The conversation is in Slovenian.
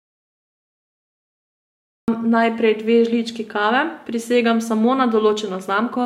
najprej dve žlički kave, prisegam samo na določeno znamko,